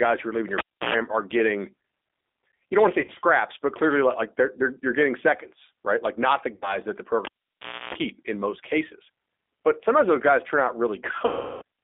guys who are leaving your program are getting you don't want to say scraps, but clearly like they're, they're you're getting seconds, right? Like not the guys that the program keep in most cases. But sometimes those guys turn out really